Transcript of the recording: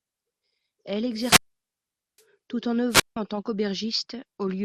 Elle tout en œuvrant en tant qu'aubergiste au